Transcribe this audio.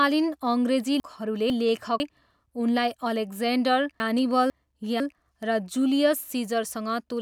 अङ्ग्रेजी लेखकहरूले उनलाई Alexander, Hannibal र जुलियस सिजरसँग